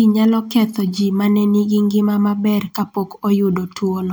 nyalo ketho ji ma ne nigi ngima maber kapok oyudo tuono.